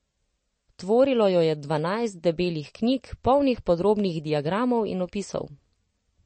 Tvorilo jo je dvanajst debelih knjig, polnih podrobnih diagramov in opisov.